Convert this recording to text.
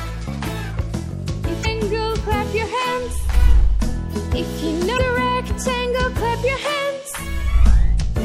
your hands.